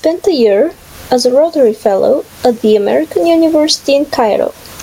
spent a year as a Rotary Fellow at the American University in Cairo.